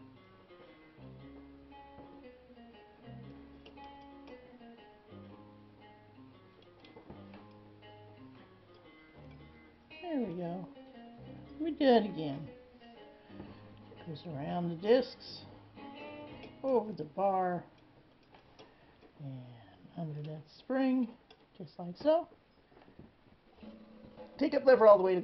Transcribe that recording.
go. Let me do it again. Goes around the discs, over the bar, and under that spring, just like so take up lever all the way to the